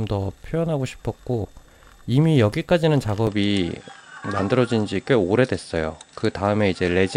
더 표현하고 싶었고 이미 여기까지는 작업이 만들어진 지 꽤 오래됐어요 그 다음에 이제 레진을